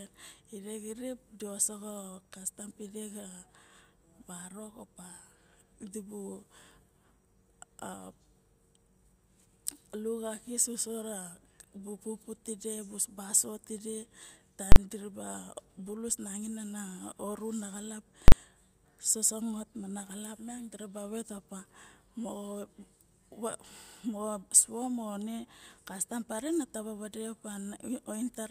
tide xirip bara saxo kastam pide xa barok opa dibu a luxaxis uso xa pupu tide xirip ma bu busuon tide taem diraba bulus nangain ana oru nangain ide sosongot mana xalap miang diraba vet opa mo suome ma kastam taren taba vade pa oin